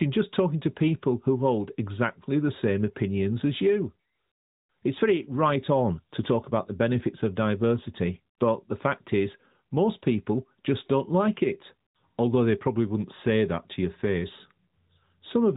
just talking to people who hold exactly the same opinions as you. It's very right on to talk about the benefits of diversity, but the fact is, most people just don't like it, although they probably wouldn't say that to your face. Some of